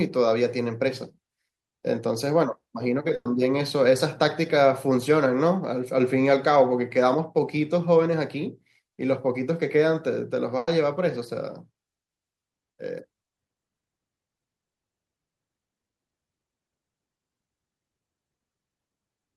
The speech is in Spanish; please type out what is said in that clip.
y todavía tiene presa. Entonces, bueno, imagino que también eso, esas tácticas funcionan, ¿no? Al, al fin y al cabo, porque quedamos poquitos jóvenes aquí y los poquitos que quedan te, te los vas a llevar preso, o sea, eh,